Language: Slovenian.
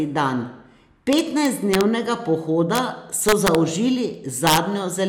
dan petnajstdnevnega pohoda so zaužili zadnjo